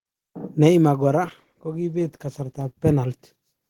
Neymar kora kokipeta kasartap penelt